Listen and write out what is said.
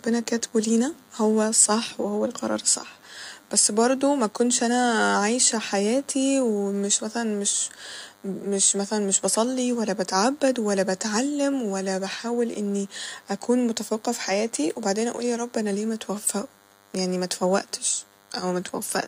ربنا كاتبه لينا هو الصح وهو القرار الصح بس برضه مكنش أنا عايشه حياتي و مش مثلا مش مش مثلا مش بصلي ولا بتعبد ولا بتعلم ولا بحاول إني أكون متفوقة ف حياتي وبعدين أقول يا رب أنا ليه متوفقت يعني متفوقتش أو متوفقتش